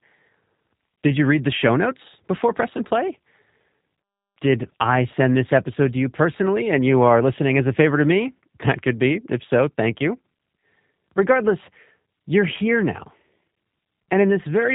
Did you read the show notes before pressing play? Did I send this episode to you personally and you are listening as a favor to me? That could be. If so, thank you. Regardless, you're here now. And in this very